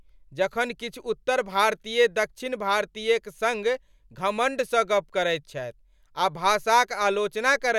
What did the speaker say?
जखन किछु उत्तर भारतीय दक्षिण भारतीयक सङ्ग घमंड स गप्प करैत छथि आ भाषाक आलोचना